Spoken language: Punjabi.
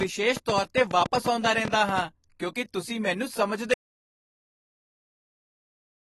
ਵਿਸ਼ੇਸ਼ ਤੌਰ 'ਤੇ ਵਾਪਸ ਆਉਂਦਾ ਰਹਿੰਦਾ ਹਾਂ ਕਿਉਂਕਿ ਤੁਸੀਂ ਮੈਨੂੰ ਸਮਝਦੇ